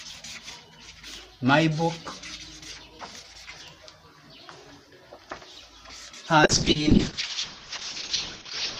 My book has been